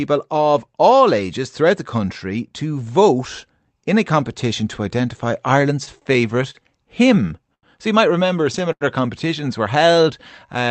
people of all ages throughout the country to vote in a competition to identify Ireland's favourite hymn so you might remember similar competitions were held uh,